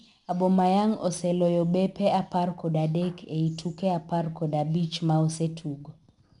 Aubameyang oseloyo bepe apar kod adek ei tuke apar kod abich ma osetugo.